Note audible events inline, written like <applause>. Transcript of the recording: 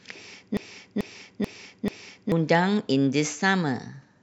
<unintelligible> in the summer